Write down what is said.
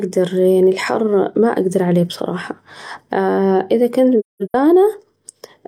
أجدر يعني الحر ما أجدر عليه بصراحة، إذا كنت بردانة،